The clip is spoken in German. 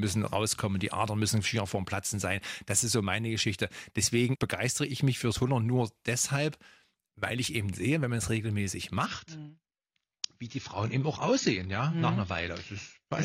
müssen rauskommen, die Adern müssen schier vorm Platzen sein. Das ist so meine Geschichte. Deswegen begeistere ich mich fürs Hundern nur deshalb, weil ich eben sehe, wenn man es regelmäßig macht, mhm wie die Frauen eben auch aussehen, ja, mhm. nach einer Weile. Das ist beeindruckend. Das